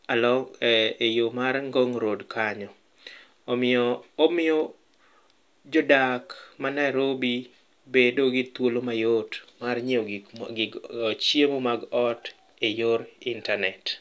e yo mar Ngong' Road kanyo. Omiyo, omiyo jodak ma Nairobi bedo gi thuolo mayot mar nyiewo nyiewo chiemo mag ot ei yor internet.